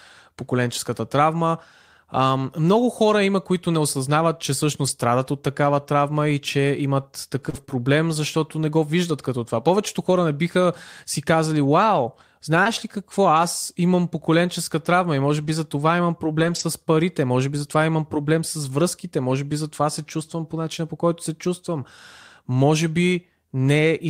поколенческата травма. А, много хора има, които не осъзнават, че всъщност страдат от такава травма и че имат такъв проблем, защото не го виждат като това. Повечето хора не биха си казали, вау, знаеш ли какво, аз имам поколенческа травма и може би за това имам проблем с парите, може би за това имам проблем с връзките, може би за това се чувствам по начина по който се чувствам. Може би не е